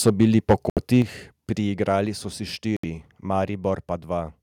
so bili po kotih, priigrali so si štiri, Maribor pa dva.